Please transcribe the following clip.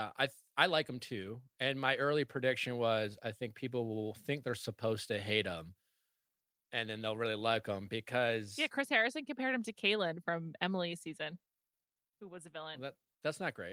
I I like him too. And my early prediction was I think people will think they're supposed to hate him, and then they'll really like him because yeah, Chris Harrison compared him to Kalon from Emily's season, who was a villain. That that's not great.